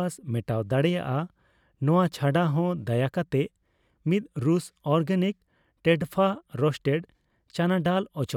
wash ᱢᱮᱴᱟᱣ ᱫᱟᱲᱮᱭᱟᱜᱼᱟ ᱱᱚᱣᱟ ᱪᱷᱟᱰᱟᱦᱚᱸ ᱫᱟᱭᱟ ᱠᱟᱛᱮᱜ ᱢᱤᱫ ᱨᱩᱥ ᱚᱨᱜᱟᱱᱤᱠ ᱴᱮᱰᱯᱷᱟ ᱨᱚᱥᱴᱮᱰ ᱪᱟᱱᱟᱰᱟᱞ